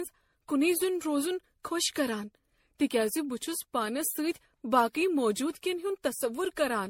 کنُے زوٚن روزن خۄش کران تہِ كیاز بہٕ چھس پانس سۭتۍ باقٕے موجوٗدگین ہنٛد تصور کران۔